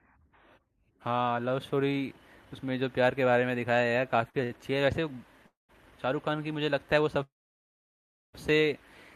हाँ love story उसमें जो प्यार के बारे में दिखाया गया है काफ़ी अच्छी है वैसे शाहरुख खान की मुझे लगता है वो सबसे